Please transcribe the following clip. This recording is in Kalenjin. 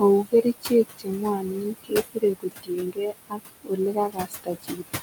Kou kerichek cheng'wanen kesire kotienge ak olegasta chito